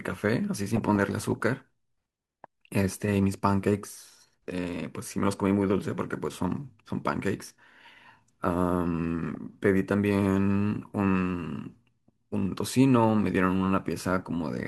café, así sin ponerle azúcar. Este, y mis pancakes, eh, pues sí me los comí muy dulce porque pues son, son pancakes. Am, pedí también un, un tocino, me dieron una pieza como de